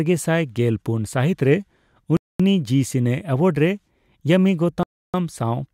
ᱵᱟᱨᱜᱮᱥᱟᱭ ᱜᱮᱞ ᱯᱩᱱ ᱥᱟᱦᱤᱛ ᱨᱮ, ᱩᱱᱤ ᱡᱤ ᱥᱤᱱᱮ ᱟᱣᱟᱨᱰ ᱨᱮ ᱤᱭᱟᱢᱤ ᱜᱳᱣᱛᱚᱢ ᱥᱟᱣ